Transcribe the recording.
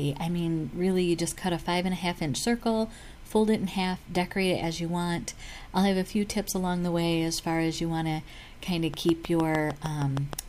I mean, really, you just cut a five and a half inch circle, fold it in half, decorate it as you want. I'll have a few tips along the way as far as you want to kind of keep your um,